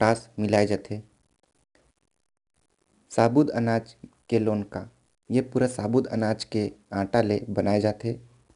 पोट्स मिलाए जाते सबूत अनाज के लोनका ए पूरा सबूत। अनाज के आटा ले बनाए जाते